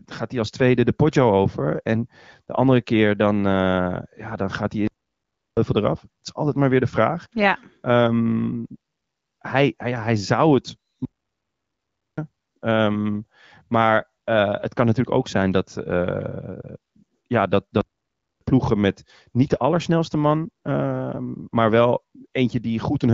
gaat hij als tweede de Poggio over. En de andere keer dan, eh, ja, dan gaat hij vluchtheuvel eraf. Het is altijd maar weer de vraag. Ja. Ehm, hij, hij, zou het kunnen. Ehm, maar eh, het kan natuurlijk ook zijn dat, eh, ja, dat, dat ploegen met niet de allersnelste man, ehm, maar wel eentje die goed een